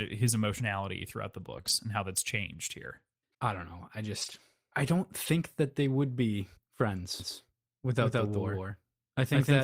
of his emotionality throughout the books and how that's changed here. I don't know. I just I don't think that they would be friends without the war. I think that